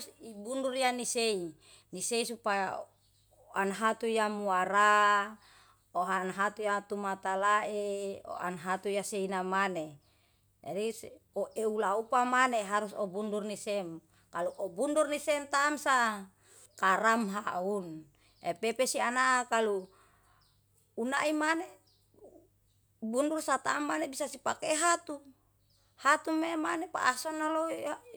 ibundur lian isei nisei supa anahatu yamuara ohanhatu atu mata lae anhatu yasei namane jadi se euw lauw pamane harus obundur ni sem kalu obundur nesem tamsa karma haun epepesi ana kalu unaimane u bundur satamane bisa sipake hatu. Hatu me mane pahsona loi